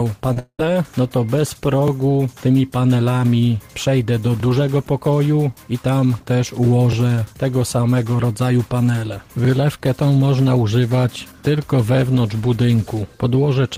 panele, no to bez progu tymi panelami przejdę do dużego pokoju i tam też ułożę tego samego rodzaju panele. Wylewkę tą można używać tylko wewnątrz budynku. Podłoże